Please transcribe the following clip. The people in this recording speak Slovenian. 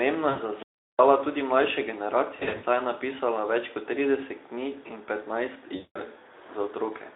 Pomembno zaznamovala tudi mlajše generacije, saj je napisala več kot trideset knjig in petnajst iger za otroke.